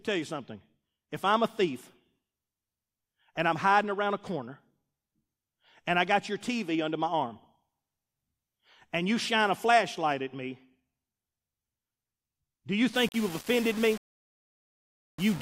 tell you something. If I'm a thief and I'm hiding around a corner and I got your TV under my arm and you shine a flashlight at me, do you think you have offended me? You